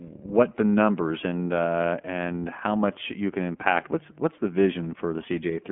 what the numbers and uh, and how much you can impact? What's what's the vision for the CJ